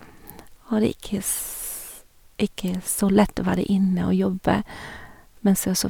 Og det er ikke s ikke så lett å være inne og jobbe mens det er så